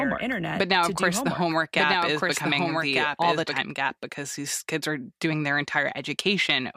internet to do homework. But now, of course, the homework gap is becoming the all the time gap because these kids are doing their entire education